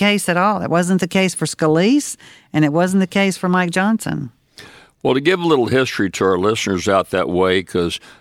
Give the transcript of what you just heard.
case at all. It wasn't the case for Scalise, and it wasn't the case for Mike Johnson. Well, to give a little history to our listeners out that way, because